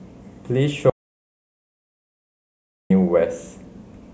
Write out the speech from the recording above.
please show West